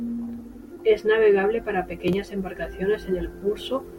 Es navegable para pequeñas embarcaciones en el curso